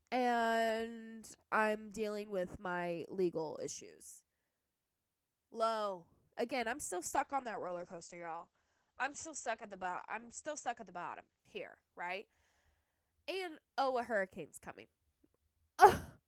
and I'm dealing with my legal issues. Low. Again, I'm still stuck on that roller coaster, y'all. I'm still stuck at the bottom. I'm still stuck at the bottom here, right? And oh, a hurricane's coming.